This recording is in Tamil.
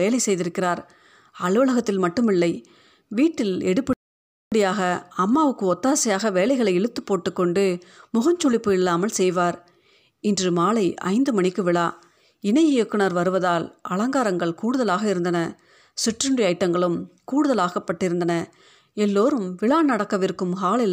வேலை செய்திருக்கிறார் அலுவலகத்தில் மட்டுமில்லை வீட்டில் எடுப்படியாக அம்மாவுக்கு ஒத்தாசையாக வேலைகளை இழுத்து போட்டுக்கொண்டு முகஞ்சொழிப்பு இல்லாமல் செய்வார் இன்று மாலை ஐந்து மணிக்கு விழா இணை இயக்குனர் வருவதால் அலங்காரங்கள் கூடுதலாக இருந்தன சிற்றுண்டி ஐட்டங்களும் கூடுதலாகப்பட்டிருந்தன எல்லோரும் விழா நடக்கவிருக்கும் ஹாலில்